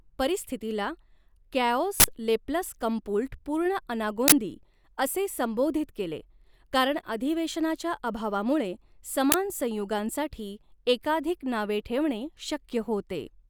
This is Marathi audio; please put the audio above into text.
परिस्थितीला कॅओस ले प्लस कम्पुल्ट पूर्ण अनागोंदी असे संबोधित केले कारण अधिवेशनाच्या अभावामुळे समान संयुगांसाठी एकाधिक नावे ठेवणे शक्य होते.